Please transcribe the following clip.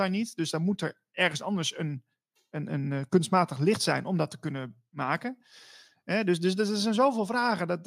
daar niet. Dus dan moet er ergens anders een, een, een eh, kunstmatig licht zijn om dat te kunnen maken. Dus, dus, dus, er zijn zoveel vragen dat,